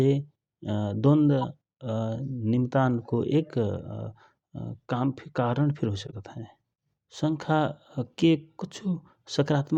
द्वान्द निम्त्यानको कारणफिर हुइसकत हए । शंखाके कछु सकारात्मक